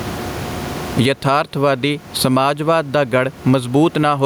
ਯਥਾਰਥਵਾਦੀ ਸਮਾਜਵਾਦ ਦਾ ਗੜ੍ਹ ਮਜ਼ਬੂਤ ਨਾ